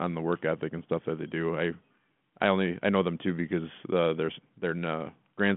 on the work ethic and stuff that they do. I I only I know them too because uh, their their uh, grandson